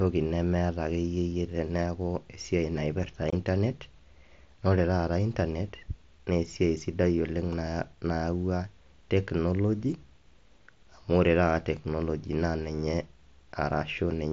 entoki nemeyata akee iye yie teneaku esiai naipirrta internet oree taata internet naa esiai sidai oleng' nayawua technology amu ore taata technology naa ninye arashu ninye